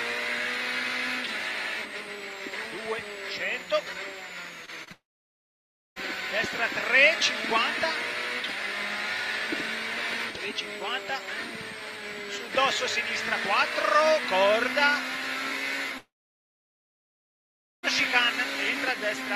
2 100 destra 3 50 3 50 sul dosso sinistra 4 corda chicane entra a destra